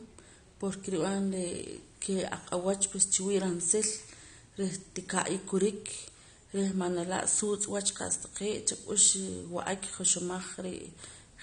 porque rib'an re' ke aq'awach pues chiwii' ransil reh tika'ya kurik reh man nala' wach suutz' wach qa'sa taqee' chak'ux wa'ak joxomaj re'